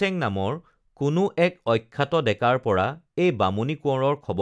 নামৰ কোনো এক অখ্যাত ডেকাৰ পৰা এই বামুনী কোঁৱৰৰ